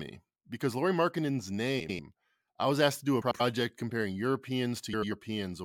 me because Lauri Markkanen's name, I was asked to do a project comparing Europeans to Europeans a